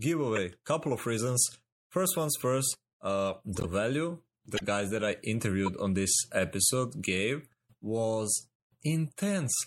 giveaway. Couple of reasons. First one's first, uh, the value the guys that I interviewed on this episode gave was intense.